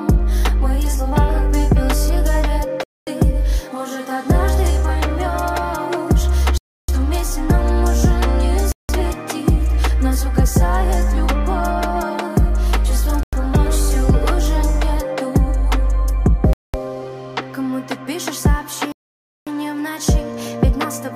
Мои слова как пепел сигареты Может однажды поймешь Что вместе нам уже не светит Нас угасает любовь Чувством помочь сил уже нету Кому ты пишешь сообщение в ночи Ведь нас с